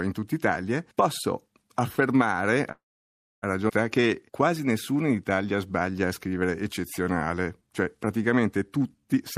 in tutta Italia, posso affermare a ragion veduta che quasi nessuno in Italia sbaglia a scrivere eccezionale, cioè praticamente tutti